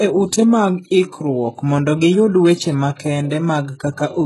e ute mag ikruok mondo giyud weche makende mag kaka